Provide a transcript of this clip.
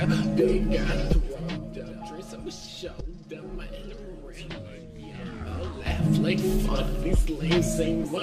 They got thrown the dress on show them My around, yeah. Laugh like fuck, these lanes ain't